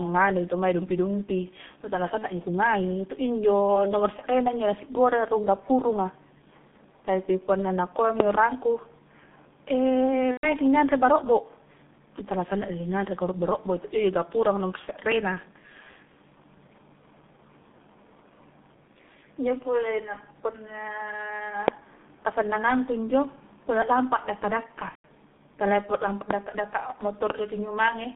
anu intu mae dumpi-dumpi nu tala sannaji kungai, iya to ji njo nomor serena njo nasi gorenga rung gapurunga, tapi punna nauami urangku maeki nganre barobbo, nu tala sannaja garobbo gapurunga nomor serrena, injo pole na punna kasannangagku njo punna lampa a dakka-dakka, tala pole lampa dakka-dakka motorri injo mange.